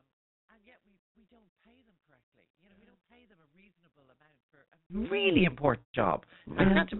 and yet we, we don't pay them correctly. You know, yeah. we don't pay them a reasonable amount for a really important job. Yeah. I can't